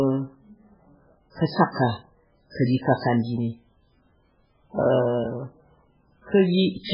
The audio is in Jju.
ka̱sak ka ka̱ryi ka ka ndyi ni ka̱ryi